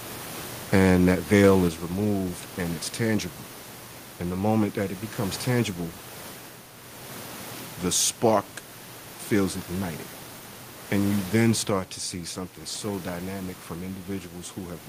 And that veil is removed and it's tangible. And the moment that it becomes tangible, the spark feels ignited. And you then start to see something so dynamic from individuals who have